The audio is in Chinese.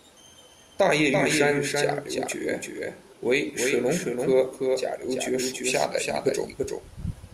大叶玉山假瘤蕨为水龙骨科假瘤蕨属下的一个种。